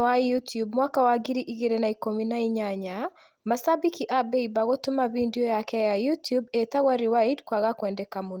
wa youtube mwaka wa ngiri igĩrĩ na ikũmi na inyanya, macambĩki a Bieber gũtũma bindiũ yake ya youtube ĩtagwo ‘rewind’ kwaga kwendeka mũno.